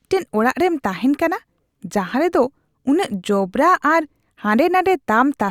ᱢᱤᱫᱴᱟᱝ ᱚᱲᱟᱜ ᱨᱮᱢ ᱛᱟᱦᱮᱱ ᱠᱟᱱᱟ ᱡᱟᱦᱟᱸᱨᱮ ᱫᱚ ᱩᱱᱟᱜ ᱚᱵᱽᱨᱟ ᱟᱨ ᱦᱟᱱᱰᱮᱼᱱᱷᱟᱰᱮ ᱛᱟᱢᱛᱟᱥᱮᱨ